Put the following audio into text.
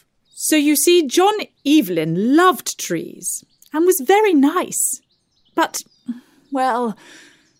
So you see, John Evelyn loved trees and was very nice. But, well,